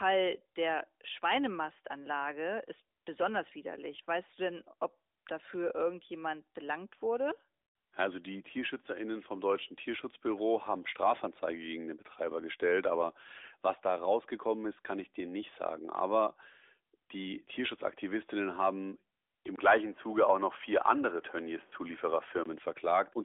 Fall der Schweinemastanlage ist besonders widerlich. Weißt du denn, ob dafür irgendjemand belangt wurde? Also die TierschützerInnen vom Deutschen Tierschutzbüro haben Strafanzeige gegen den Betreiber gestellt, aber was da rausgekommen ist, kann ich dir nicht sagen. Aber die Tierschutzaktivistinnen haben im gleichen Zuge auch noch vier andere Tönnies-Zuliefererfirmen verklagt. Und